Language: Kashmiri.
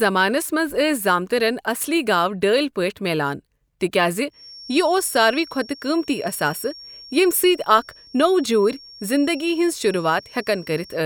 زمانس منٛز ٲس زامترین اصلی گاو ڈٲلۍ پٲٹھۍ میلان، تِکیازِ یہِ اوس ساروٕے کھۄتہٕ قۭمتی اثاثہ ییٚمہِ سۭتۍ اکھ نٔوو جوٗرۍ زِنٛدٕگی ہِنٛز شروٗعات ہٚیکان کٔرِتھ